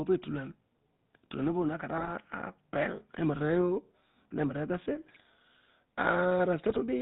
etulai ha kaan mapel emarqreyogh ara state obho odigho